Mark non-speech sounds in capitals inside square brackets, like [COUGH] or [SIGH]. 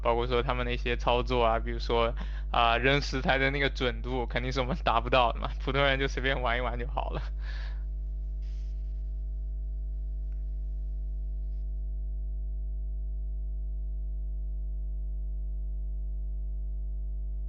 包括说他们那些操作啊，比如说啊、扔石材的那个准度，肯定是我们 [LAUGHS] 达不到的嘛。普通人就随便玩一玩就好了。[LAUGHS]